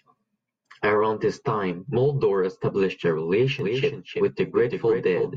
Around this time, Muldaur established a relationship with the Grateful Dead.